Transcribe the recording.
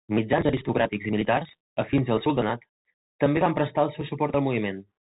Mitjans aristocràtics i militars afins al soldanat també van prestar el seu suport al moviment.